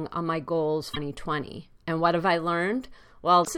on my goals 2020. And what have I learned? Well, this